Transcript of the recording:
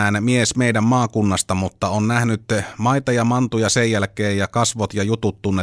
tänään mies meidän maakunnasta, mutta on nähnyt maita ja mantuja sen jälkeen ja kasvot ja jutut